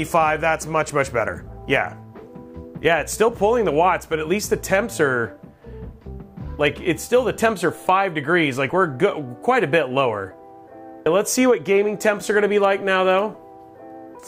85, that's much, much better. Yeah. Yeah, it's still pulling the watts, but at least the temps are, like, it's still the temps are five degrees. Like, we're quite a bit lower. And let's see what gaming temps are gonna be like now, though.